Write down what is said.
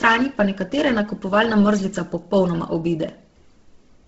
strani pa nekatere nakupovalna mrzlica popolnoma obide.